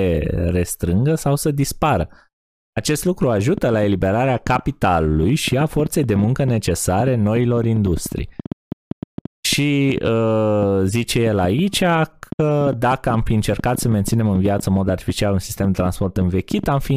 restrângă sau să dispară. Acest lucru ajută la eliberarea capitalului și a forței de muncă necesare noilor industrii. Și uh, zice el aici că dacă am fi încercat să menținem în viață în mod artificial un sistem de transport învechit, am fi